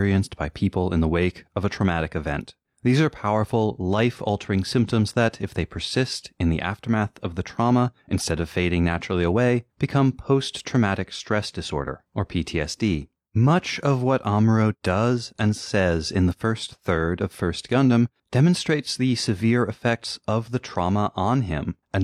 experienced by people in the wake of a traumatic event. These are powerful, life altering symptoms that, if they persist in the aftermath of the trauma instead of fading naturally away, become post traumatic stress disorder, or PTSD. Much of what Amuro does and says in the first third of First Gundam demonstrates the severe effects of the trauma on him, and